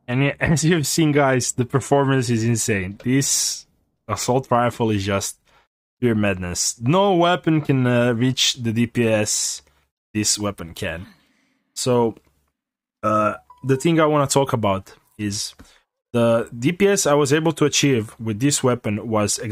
And as you've seen, guys, the performance is insane. This assault rifle is just pure madness. No weapon can uh, reach the DPS this weapon can. So, uh, the thing I want to talk about is the DPS I was able to achieve with this weapon was